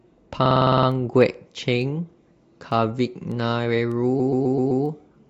Pang Guek Cheng Kavignareru